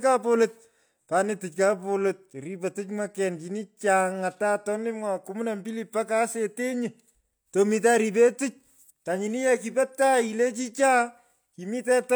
kapolot. Pa anii tich kapolot. aripon tich mwaken chin chony ng’ata atoni le mwaka kumna mbili mbaka asetenyi tomitan ripe tich tanyini ye kipo tagh le chichaa. kimii